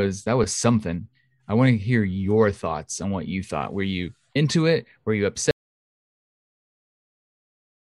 was that was something. I want to hear your thoughts on what you thought. Were you into it? Were you upset?